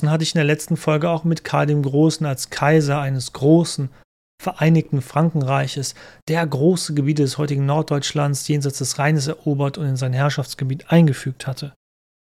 hatte ich in der letzten Folge auch mit Karl dem Großen als Kaiser eines großen Vereinigten Frankenreiches, der große Gebiete des heutigen Norddeutschlands jenseits des Rheines erobert und in sein Herrschaftsgebiet eingefügt hatte.